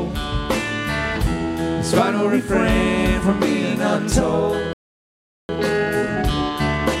untold.